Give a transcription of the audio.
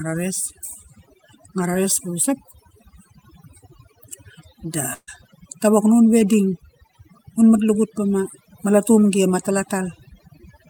rares. Ngua rares ba vasat, da, tawok nun wedding. Un matlagut pama ma latumgi ama talatal